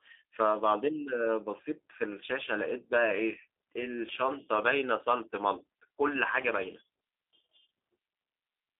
فبعدين آه، بصيت في الشاشه لقيت بقى ايه الشنطه باينه صلت ملط كل حاجه باينه